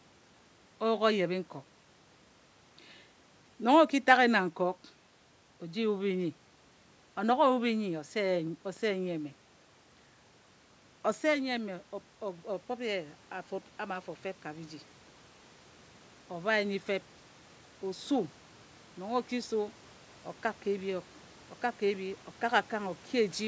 o yuk o yebi i nkok. Nong o ki taghe na nkok o ji yobha=e nnyi. O yubhe nnyi o se ye o se nnyi eme o se nnyi eme o pǝp ye afut ama fep ka biji. O bhae nnyi fep o su nong o ki su o ka ebhi o kak akang o ke ejim